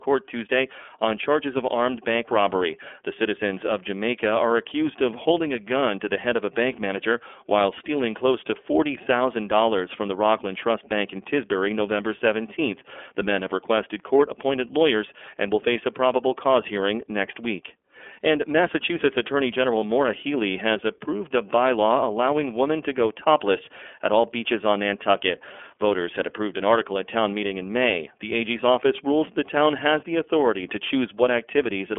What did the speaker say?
court Tuesday on charges of armed bank robbery. The citizens of Jamaica are accused of holding a gun to the head of a bank manager while stealing close to $40,000 from the Rockland Trust Bank in Tisbury November 17th. The men have requested court appointed lawyers and will face a probable cause hearing next week. And Massachusetts Attorney General Maura Healey has approved a bylaw allowing women to go topless at all beaches on Nantucket. Voters had approved an article at town meeting in May. The AG's office ruled the town has the authority to choose what activities it